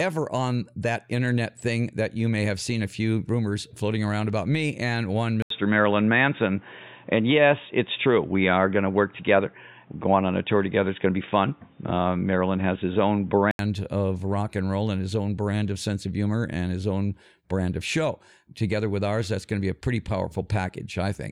ever on that internet thing that you may have seen a few rumors floating around about me and one Mr. Marilyn Manson. And yes, it's true. We are going to work together. We'll go on on a tour together. It's going to be fun. Uh, Marilyn has his own brand of rock and roll and his own brand of sense of humor and his own brand of show. Together with ours, that's going to be a pretty powerful package, I think.